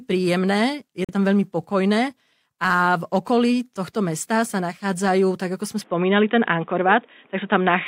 príjemné, je tam veľmi pokojné a v okolí tohto mesta sa nachádzajú, tak ako sme spomínali, ten Ankorvat, tak sa tam